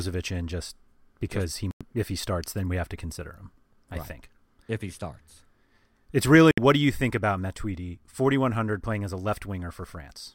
Brozovic in just because he if he starts, then we have to consider him. I right. think if he starts. It's really what do you think about Matuidi, 4100 playing as a left winger for France?